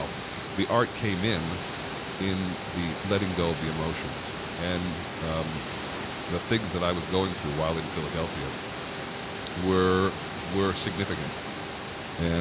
the art came in in the letting go of the emotions and um, the things that I was going through while in Philadelphia were were significant,